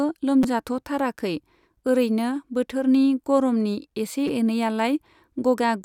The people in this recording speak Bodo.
लोमजाथ'थाराखै, ओरैनो बोथोरनि गरमनि इसे एनैयालाय गगा